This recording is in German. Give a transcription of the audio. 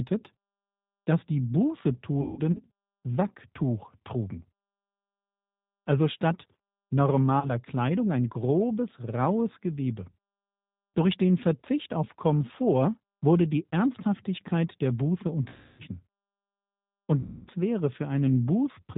dass die Bußetuenden Sacktuch trugen. Also statt normaler Kleidung ein grobes, raues Gewebe. Durch den Verzicht auf Komfort wurde die Ernsthaftigkeit der Buße unterstrichen. Und was wäre für einen Bußprediger